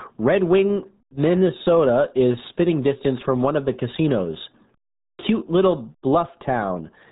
Red Wing, Minnesota is spitting distance from one of the casinos. Cute little bluff town